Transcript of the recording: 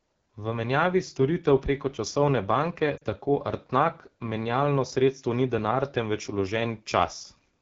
V menjavi storitev preko časovne banke, tako Artnak, menjalno sredstvo ni denar, temveč vložen čas.